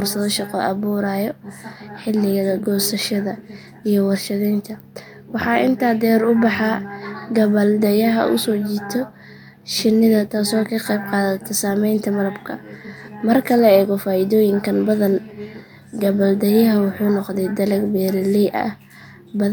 fursado shaqo abuurayo xilliga goosashada iyo warshadaynta. Waxaa intaa u dheer soo jiidashada shinnida, taas oo ka qeyb qaadato samaynta malabka. Marka la eego faa’iidooyinka faraha badan, gabbaldayuhu wuxuu noqday dalag beeraley ah iyo mid